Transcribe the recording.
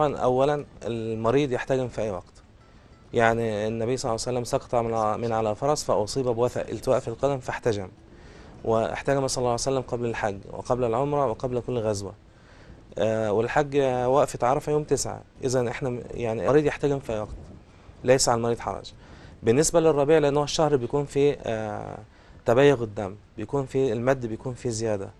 اولا المريض يحتجم في اي وقت يعني النبي صلى الله عليه وسلم سقط من على فرس فأصيب بوثق التواء في القدم فاحتجم واحتجم صلى الله عليه وسلم قبل الحج وقبل العمرة وقبل كل غزوة آه، والحج وقف عرفة يوم تسعة إذا إحنا يعني المريض يحتجم في وقت ليس على المريض حرج بالنسبة للربيع لأنه الشهر بيكون فيه آه، تبايغ الدم بيكون فيه المد بيكون فيه زيادة